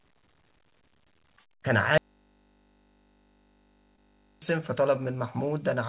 كان عايز يرسم فطلب من محمود انا